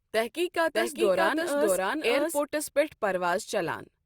تٔحقیٖقاتَس دوران ٲس ایئرپورٹَس پٮ۪ٹھ پرواز چلان۔